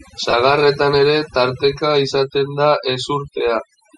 Sagarretan ere tarteka izaten da ezurtea,